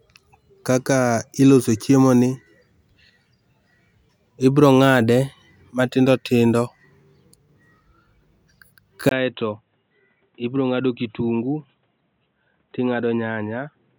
Kaka iloso chiemo ni, ibiro ng'ade matindo tindo, kaeto ibiro ng'ado kitungu ting'ado nyanya,